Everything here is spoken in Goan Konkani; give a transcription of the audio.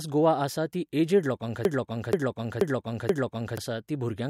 गोवा आसा ती एजेड लोकांखातीर आसा ती भुरग्यांखातीर.